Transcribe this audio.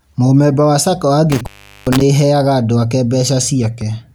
Mũmemba wa SACCO angĩkua nĩ ĩheaga andũ ake mbeca ciake